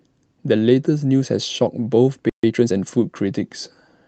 the latest news has shocked both patrons and food critics